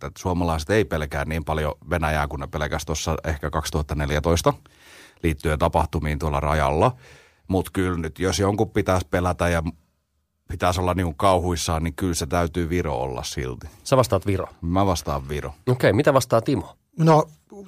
että suomalaiset ei pelkää niin paljon Venäjää kuin ne pelkäsi tuossa ehkä 2014 – liittyen tapahtumiin tuolla rajalla. Mutta kyllä nyt, jos jonkun pitäisi pelätä ja pitäisi olla niin kauhuissaan, niin kyllä se täytyy Viro olla silti. Sä vastaat Viro. Mä vastaan Viro. Okei, okay, mitä vastaa Timo? No,